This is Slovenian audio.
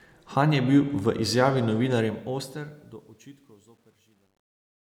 Han je bil v izjavi novinarjem oster do očitkov zoper Židana.